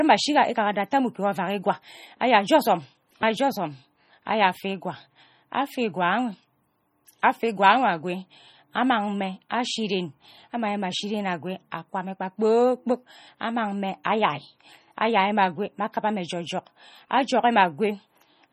erima ashiga igaha nna ame udo afe usuno ukie oviak ikwa ayen je ozom aje ozom aya afa ikwa afaikwa enwe akwe amang mme ashi ke ren amangi mme ashi ren akwe akwa mme kpa kpor kpok amang mme ayai ayai mme akwe okibe mme ejejok ajoki mme akwe